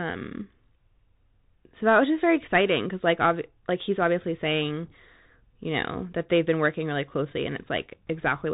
Um. So that was just very exciting because, like, ob- like he's obviously saying you know, that they've been working really closely and it's like exactly